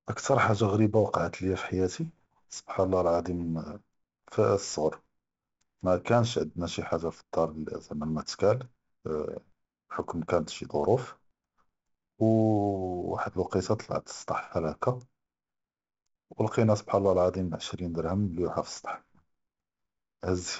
אקטאר חאגה גריבה ווקאע’לי פ חיאתי סובחאן אללה אלעזים פ ס’סור, מא כאנש ענדנא פ לדאר זעמא תתקאל ח’כ’ם כנת שאי צורוף, ווווא ואחד אלוווקטה טלאת ללס’טח בחאל הקא, ו לקטנא סובחאן אללה אלעזים עש’רין דרהם מליו’חה פ לס’טח, הזפינא